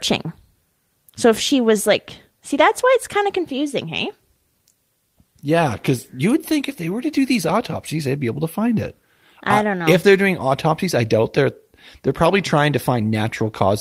searching. So if she was like, see, that's why it's kind of confusing, hey? Yeah, because you would think if they were to do these autopsies, they'd be able to find it. I don't know. if they're doing autopsies, I doubt they're they're probably trying to find natural causes.